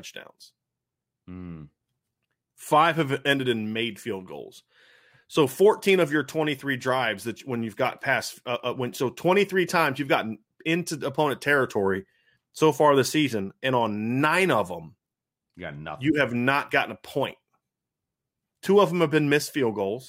touchdowns. Mm. Five have ended in made field goals. So 14 of your 23 drives that when you've got past uh, uh, when so 23 times you've gotten into opponent territory so far this season, and on nine of them, you got nothing. You have not gotten a point. Two of them have been missed field goals,